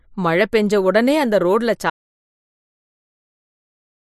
மழ பெஞ்ச ஒடனே அந்த ரோட்டில